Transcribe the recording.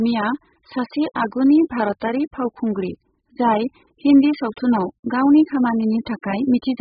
आजमीआ सासे आगुनि भारतारि फावखुंग्रि, जाय हिन्दी सावथुनआव गावनि खामानिनि थाखाय मिथिजायो।